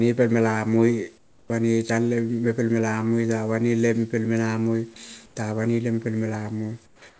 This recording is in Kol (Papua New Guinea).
pel mela mo-e ta banoi leme pel mela mo-e